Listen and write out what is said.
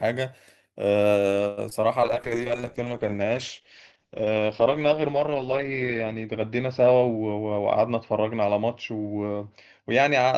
حاجه أه صراحه الاكله دي بقالنا كتير ما كلناهاش آه، خرجنا آخر مرة والله يعني اتغدينا سوا و- و- وقعدنا اتفرجنا على ماتش و... ويعني قعدنا